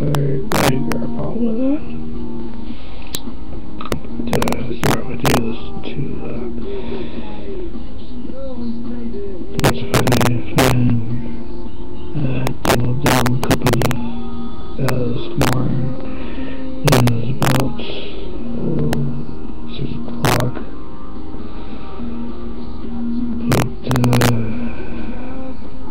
start my day listening to uh, Diversified FM, uh, D. Modell and Company As morning. is about uh, 6 o'clock. But, uh,